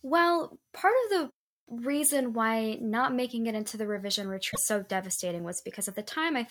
Well, part of the reason why not making it into the revision retreat was so devastating was because at the time I